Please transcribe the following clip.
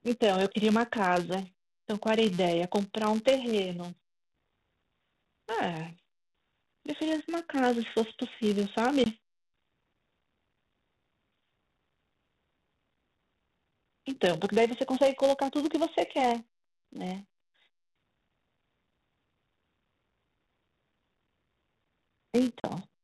Então, eu queria uma casa. Então, qual era a ideia? Comprar um terreno. Ah, Preferia uma casa, se fosse possível, sabe? Então, porque daí você consegue colocar tudo que você quer, né? Então,